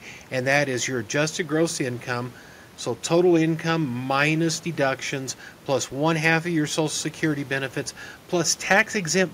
and that is your adjusted gross income so total income minus deductions plus one half of your Social Security benefits plus tax exempt